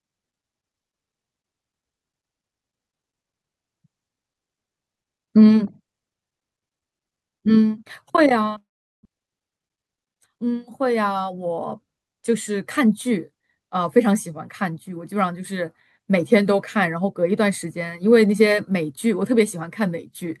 嗯嗯，会呀，嗯会呀，我就是看剧，啊、非常喜欢看剧，我基本上就是每天都看，然后隔一段时间，因为那些美剧，我特别喜欢看美剧，